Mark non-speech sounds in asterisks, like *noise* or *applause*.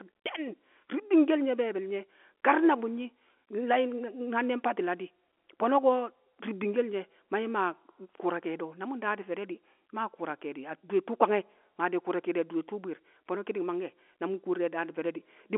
te̱n, ribbingkel nye̱ be̱e̱bi̱l nye̱, kar na ɓu̱ nyi̱. Nyi̱ yayi̱n *hesitation* Nyanne̱ mfati̱ ladi Fo̱no̱ ko̱ ribbingkel nye̱ ma nyi̱ maa ku̱u̱ra ke̱e̱di̱ o̱? Na mu̱ daa di̱ fe̱de̱ di̱ mmaa ku̱u̱ra ke̱e̱di̱ adure tu̱u̱ kwange̱, maa ku̱u̱ra ke̱e̱di̱ adure tu̱u̱ bwi̱i̱r Fo̱no̱ ki̱ni̱ng mangke̱. Na mu̱ nkuwo di̱rẹ ndaam di̱ fe̱de̱ di̱, di̱